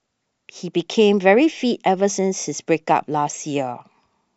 he became very fit ever since his break up last year